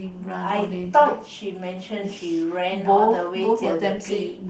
I thought she mention she ran all the way till the P